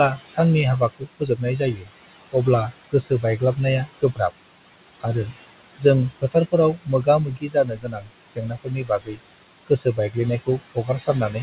साननि हाबाखौ फोजोबनाय जायो, अब्ला गोसो बायग्लाबनाया गोब्राब, आरो जों फोथारफोराव मोगा-मोगि जानो गोनां जेंनाफोरनि बागै गोसो बायग्लिनायखौ हगारसारनानै